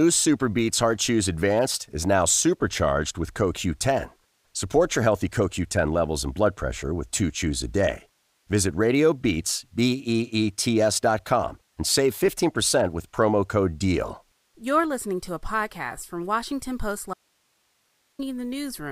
Super Beets Heart Chews Advanced is now supercharged with CoQ10. Support your healthy CoQ10 levels and blood pressure with two chews a day. Visit RadioBeets.com B-E-E-T-S dot com and save 15% with promo code DEAL. You're listening to a podcast from Washington Post bringing the newsroom